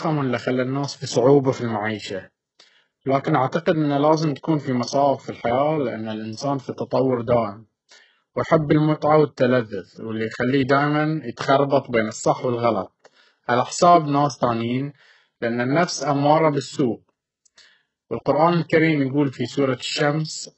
اللي خلى الناس في صعوبة في المعيشة ولكن اعتقد انه لازم تكون في مصاعب في الحياة لأنه الانسان في تطور دائم ويحب المتعة والتلذذ واللي يخليه ديما يتخربط بين الصح والغلط على حساب ناس ثانين لأنه النفس أمارة بالسوء ةالقرأن يقول في سورة الشمس (